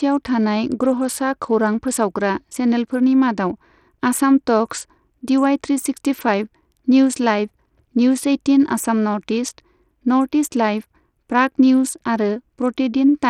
थानाय ग्रहसा खौरां फोसावग्रा चेनलफोरनि मादाव Assam talks, DY three sixty five, news live, news eighteen Assam north east, north east live, Prag news आरो प्रतिदिन